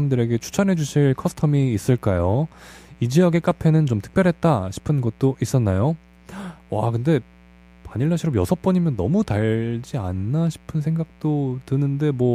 사람들에게 추천해 주실 커스텀이 있을까요? 이 지역의 카페는 좀 특별했다 싶은 곳도 있었나요? 와, 근데 바닐라 시럽 6번이면 너무 달지 않나 싶은 생각도 드는데